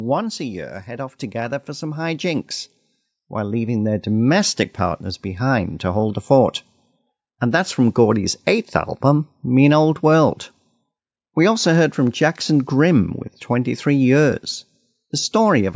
once a year head off together for some hijinks, while leaving their domestic partners behind to hold the fort. And that's from Gordie's eighth album, Mean Old World. We also heard from Jackson Grimm with 23 Years, the story of